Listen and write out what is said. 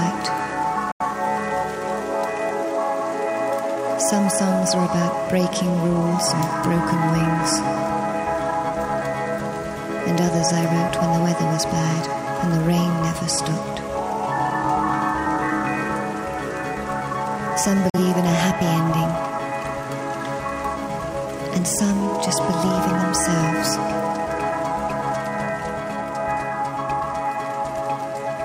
light. Some songs are about breaking rules and broken wings, and others I wrote when the weather was bad and the rain never stopped. Some believe in a happy ending, and some just believe in themselves.